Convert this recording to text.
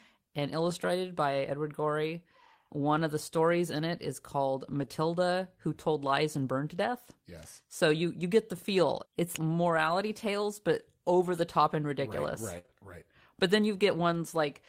and illustrated by Edward Gorey. One of the stories in it is called Matilda Who Told Lies and Burned to Death. Yes. So you you get the feel. It's morality tales but over the top and ridiculous. Right, right, right. But then you get ones like